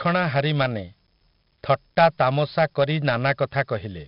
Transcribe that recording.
ଦେଖଣାହାରିମାନେ, ଥଟ୍ଟାତାମଶା କରି ନାନା କଥା କହିଲେ ।